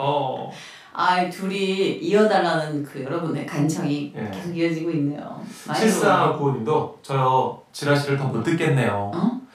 아, 둘이 이어달라는 그 여러분의 간청이 예. 계속 이어지고 있네요. 많이 실사 구호님도 저요 지라시를 더 못 듣겠네요. 어?